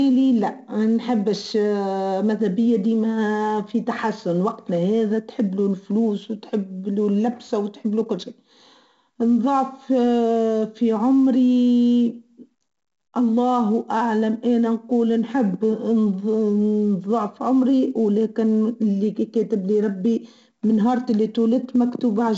مالي لا ما نحبش ما ذابيا ديما في تحسن الوقت لهاذا تحبو لفلوس و تحبو للبسه و تحبو لكل شئ نظاعف في عمري الله أعلم أنا نقول نحب نظاعف عمري ولاكن إلي كاتبلي ربي لنهار إتولدت مكتوب على